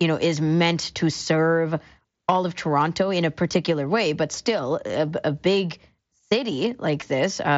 you know, is meant to serve all of Toronto in a particular way, but still a, a big city like this, uh,